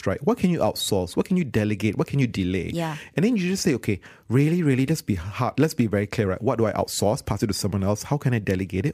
right? What can you outsource? What can you delegate? What can you delay? Yeah. And then you just say, okay, really, really, just be hard. Let's be very clear, right? What do I outsource? Pass it to someone else. How can I delegate it?